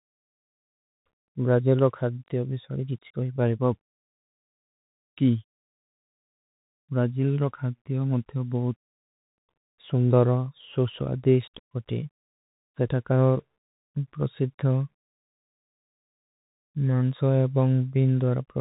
ବ୍ରାଜିଲ ରୋଖାର୍ଟ ଦିଯୋଂ ମେଂ ସୋରୀ କିଛ କୋଈ ବାରେବାବ କୀ। ବ୍ରାଜିଲ ରୋଖାର୍ଟ ଦିଯୋଂ ମେଂ ଥେଓ ବହୁତ ସୁନ୍ଦରା ସୂସ୍ଵାଧିସ୍ଟ। ଓଟେ ଜୈଠାକାର ପ୍ରସିଦ୍ଧା ନାଂସା ଏବଂଗ ବିଂଦ ଔର